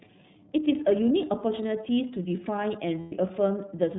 it is a unique opportunity to define and reaffirm the